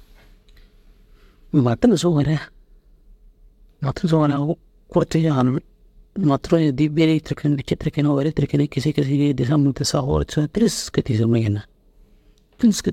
ma tirim sooŋore ma tirim sooŋore agu kortiŋo haranimmi ma tirim ni tirkini fici tirkinim awire tirkinim kisi kisi digisa murdom saa fôu gor tigisoore tîriske tigisig mire ginna tîriske